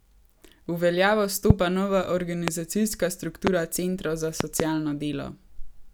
V veljavo stopa nova organizacijska struktura centrov za socialno delo.